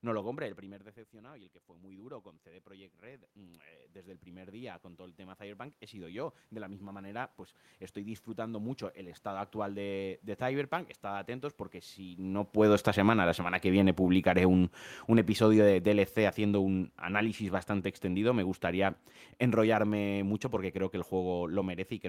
no lo compres. El primer decepcionado y el que fue muy duro con CD Projekt Red mm, eh, desde el primer día con todo el tema Cyberpunk he sido yo. De la misma manera, pues estoy disfrutando mucho el estado actual de, de Cyberpunk. Estad atentos porque si no puedo esta semana, la semana que viene publicaré un, episodio de DLC haciendo un análisis bastante extendido. Me gustaría enrollarme mucho porque creo que el juego lo merece y creo